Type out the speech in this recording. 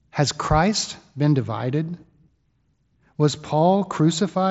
Has Christ been divided? Was Paul crucified